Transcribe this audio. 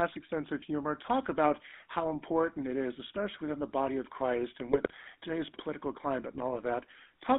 sense of humor. Talk about how important it is, especially within the body of Christ and with today's political climate and all of that. Talk